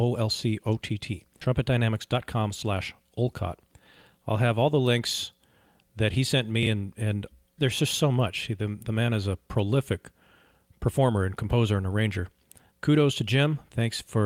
O L C O T T trumpetdynamics.com slash Olcott. I'll have all the links that he sent me, and and there's just so much. He, the the man is a prolific performer and composer and arranger. Kudos to Jim. Thanks